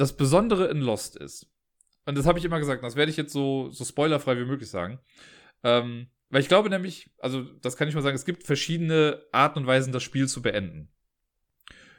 das Besondere in Lost ist, und das habe ich immer gesagt, das werde ich jetzt so, so spoilerfrei wie möglich sagen. Ähm, weil ich glaube nämlich, also das kann ich mal sagen, es gibt verschiedene Arten und Weisen, das Spiel zu beenden.